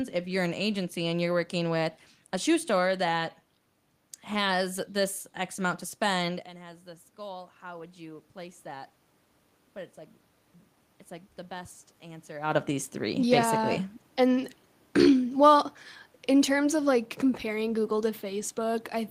If you're an agency and you're working with a shoe store that has this X amount to spend and has this goal, how would you place that? But it's like it's like the best answer out of these three, yeah. basically. And well, in terms of like comparing Google to Facebook, I